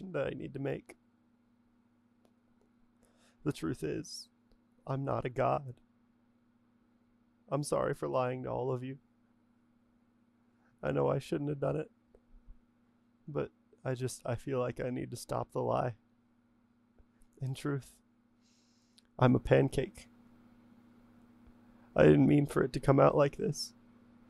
that I need to make. The truth is, I'm not a god. I'm sorry for lying to all of you. I know I shouldn't have done it, but I just I feel like I need to stop the lie. In truth, I'm a pancake. I didn't mean for it to come out like this.